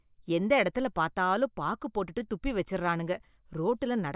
எந்த எடத்துல பாத்தாலும் பாக்குப் போட்டுட்டு துப்பி வெச்சறானுங்க, ரோட்டுல